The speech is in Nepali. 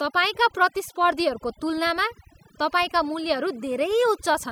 तपाईँका प्रतिस्पर्धीहरूको तुलनामा तपाईँका मूल्यहरू धेरै उच्च छन्।